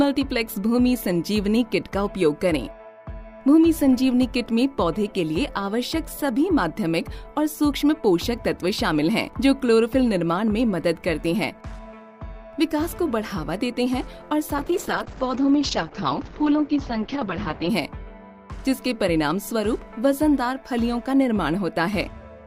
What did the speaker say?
multiplex भूमि संजीवनी kit का उपयोग करें भूमि संजीवनी किट में पौधे के लिए आवश्यक सभी माध्यमिक और सूक्ष्म पोषक तत्व शामिल हैं, जो क्लोरोफिल निर्माण में मदद करते हैं विकास को बढ़ावा देते हैं और साथ ही साथ पौधों में शाखाओं फूलों की संख्या बढ़ाते हैं जिसके परिणाम स्वरूप वजनदार फलियों का निर्माण होता है